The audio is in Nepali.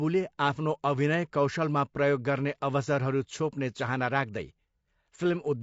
बाबुले आफ्नो अभिनय कौशलमा प्रयोग गर्ने अवसरहरू छोप्ने चाहना राख्दै फिल्म